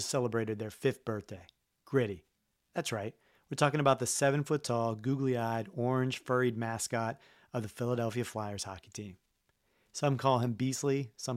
celebrated their fifth birthday. Gritty. That's right. We're talking about the seven foot tall, googly eyed, orange furred mascot of the Philadelphia Flyers hockey team. Some call him Beastly, some